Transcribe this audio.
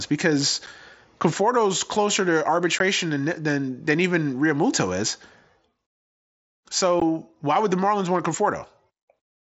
Because Conforto's closer to arbitration than than, than even Realmuto is. So why would the Marlins want Conforto?